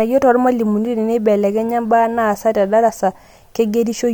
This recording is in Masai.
toormalimuni" Teneibelekenya imbaa naasa tedarasa, keigerishoi